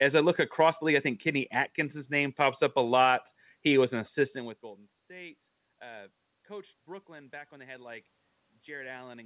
as I look across the league, I think Kenny Atkinson's name pops up a lot. He was an assistant with Golden State, uh, coached Brooklyn back when they had like Jarrett Allen and